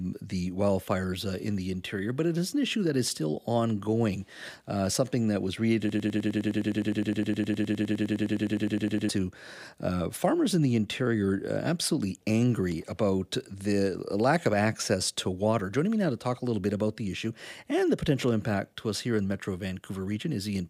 the wildfires uh, in the interior, but it is an issue that is still ongoing. Uh, something that was reiterated to uh, farmers in the interior uh, absolutely angry about the lack of access to water. Joining me now to talk a little bit about the issue and the potential impact to us here in Metro Vancouver region is Ian